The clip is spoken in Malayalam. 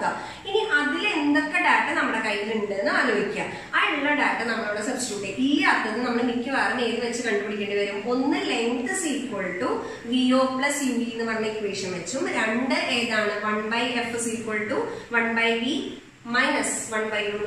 ഇനി അതിൽ എന്തൊക്കെ ഡാറ്റ നമ്മുടെ കയ്യിലുണ്ട് എന്ന് ആലോചിക്കുക ആ ഉള്ള ഡാറ്റ നമ്മളിവിടെ സബ്സ്റ്റിറ്റ്യൂട്ട് ഇല്ലാത്തത് നമ്മൾ മിക്കവാറും ഏത് വെച്ച് കണ്ടുപിടിക്കേണ്ടി വരും ഒന്ന് length equal to V O plus U D എന്ന് പറഞ്ഞ ഇക്വേഷൻ വെച്ചും രണ്ട് ഏതാണ് one by F equal to one by V minus one by എന്ന്